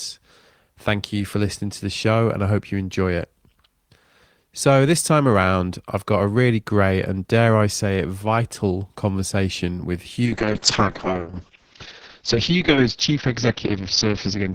Thank you for listening to the show, and I hope you enjoy it. So, this time around, I've got a really great and dare I say it, vital conversation with Hugo Tagholm. So, Hugo is Chief Executive of Surfers Against